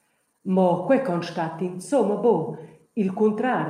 Mo quei constat insumma buca, il cuntrari